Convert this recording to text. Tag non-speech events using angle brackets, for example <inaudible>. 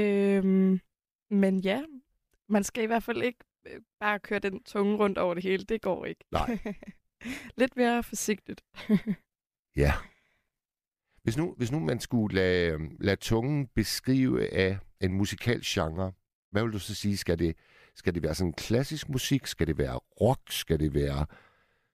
Øhm, men ja, man skal i hvert fald ikke øh, bare køre den tunge rundt over det hele. Det går ikke. Nej. <laughs> Lidt mere forsigtigt. <laughs> ja. Hvis nu, hvis nu man skulle lade, øh, lade tungen beskrive af en musikalsk genre, hvad vil du så sige? Skal det, skal det være sådan klassisk musik? Skal det være rock? Skal det være...